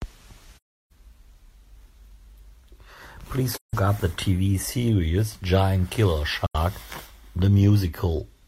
Please look up the TV series Giant Killer Shark: The Musical.